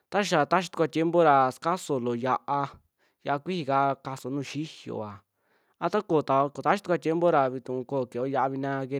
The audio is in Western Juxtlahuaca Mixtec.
ta xaa taxitukua tiempo ra sukasuo loo xia'a, xia'a kuiji kaa kasuaa nuju xi'iyova a tu koo taxii tukua tiempora vutuu koo kio xi'ia vinagreva